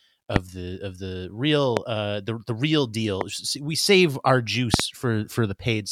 of the of the real uh, the the real deal. We save our juice for for the paid